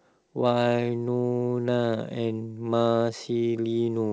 Wynona and Marcelino